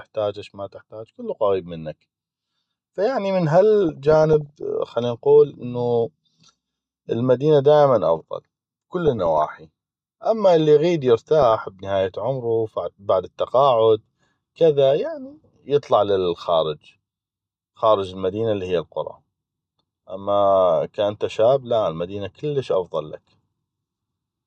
تحتاج آش ما تحتاج كلو قغيب منك فيعني من هالجانب خلي نقول انو المدينة دائما افضل اما اللي يغيد يرتاح نهاية عمغو بعد التقاعد كذا يطلع خارج المدينة اللي هيه القرى اما انته ك شاب المدينة دائما افضل